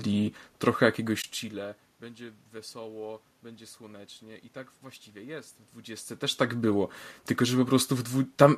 trochę jakiegoś Chile. Będzie wesoło, będzie słonecznie i tak właściwie jest. W dwudzieste też tak było. Tylko, że po prostu w dwu... tam